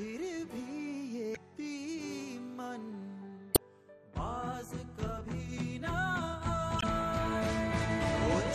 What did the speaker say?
फिर भी ये जिद्दी मन बाज